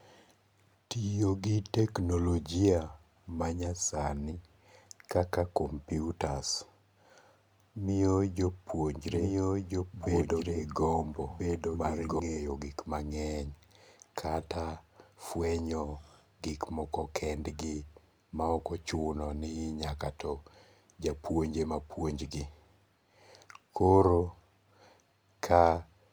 Tiyo gi teknolojia manyasani kaka computers, miyo jopuonjre bedo gi gombo mar nge'yo gik mange'ny kata fwenyo gik moko kendgi ma okochunoni nyakato japuonj ema puonjgi, koro ka